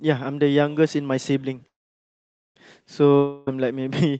ya I'm the youngest in my sibling so I'm like maybe